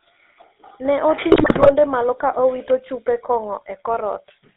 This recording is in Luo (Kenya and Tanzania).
Ne oting`o duonde malo ka owito chupe kong`o e kor ot.